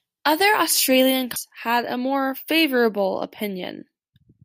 Other Australian had a more favourable opinion.